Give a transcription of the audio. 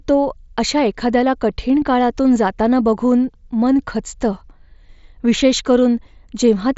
करतो अशा एखाद्याला कठीण काळातून जाताना बघून मन खचतं, विशेष करून जेव्हा